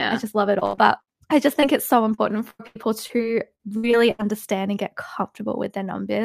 yeah. I just love it all. But I just think it's so important for people to really understand and get comfortable with their numbers.